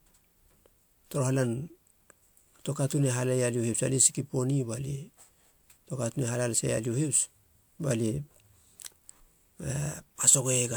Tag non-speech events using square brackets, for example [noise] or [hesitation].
[hesitation] torohalan töa katuun e haleia u hebs. Alie siki poni balie töa katuun e hala laseia la hebs balia te hasagohe iega